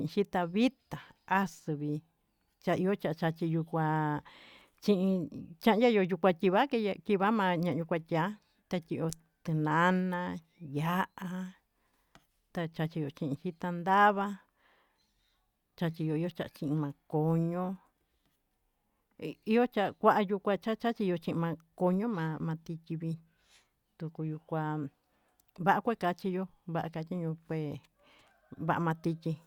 xita vita as+ vi ta io cha'a chachiyo chi'i yukua chi'i cha'nyayo ña'ñu tyiva ma ñañu kuatya ta tyiyo t+nana ya'a ta chachiyo chi'i xita ndava chachiyo io cha'a io cha'a chi'i ma koño ma tityi